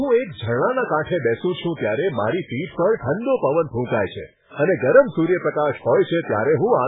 હું એક ઝરણાના કાંઠે બેસું છું, ત્યારે મારી પીઠ પર ઠંડો પવન ફૂંકાય છે અને ગરમ સૂર્યપ્રકાશ હોય છે ત્યારે હું